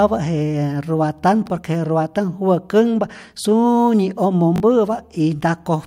je ruatan, por que ruatan juwä känhpa sunyi omompä'pa, y nta koj